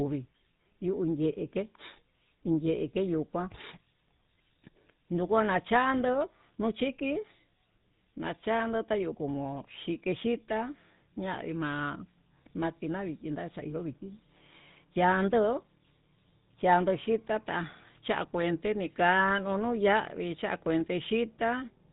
kuvii yu'u yeke, yeke yuu kuan nduku nachando nuu chiki machando tayoko mo'o xhii kexhita ñamii ma'a makina xhintá chayovi kin, yando yando xhita tá chakuente nikanu nuu yavii chakuente xhita